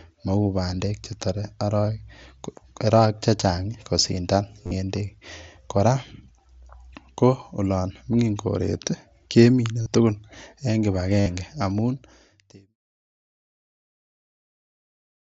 mou bandek chetoree oroweek chechang kosindan ng'endek, koraa koo olon mingin koret kemine tugul en kipagenge amun temik chechang kokikoming'init